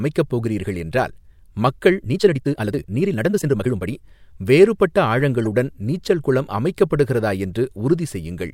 அமைக்கப் போகிறீர்கள் என்றால், மக்கள் நீச்சல் அடித்து அல்லது நீரில் நடந்து சென்று மகிழும்படி வேறுபட்ட ஆழங்களுடன் நீச்சல் குளம் அமைக்கப்படுகிறதா என்று உறுதிசெய்யுங்கள்.